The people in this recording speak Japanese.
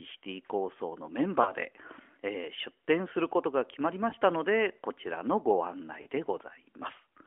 ーシティ構想のメンバーで、えー、出店することが決まりましたのでこちらのご案内でございます、